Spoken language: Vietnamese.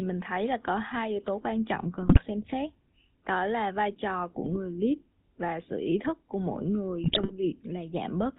mình thấy là có hai yếu tố quan trọng cần xem xét đó là vai trò của người lead và sự ý thức của mỗi người trong việc là giảm bớt